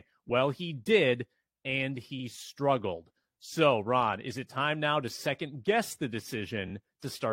Well, he did and he struggled. So, Ron, is it time now to second guess the decision to start